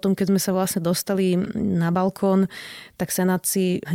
potom, keď sme sa vlastne dostali na balkón, tak senát si v